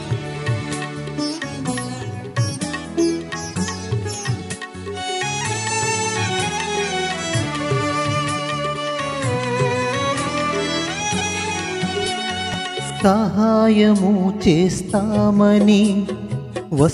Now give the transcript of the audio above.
సహాయము చేస్తామని